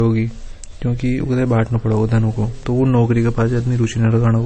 होगी